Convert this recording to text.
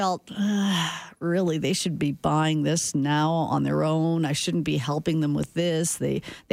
felt, really, they should be buying this now on their own? I shouldn't be helping them with this. They, they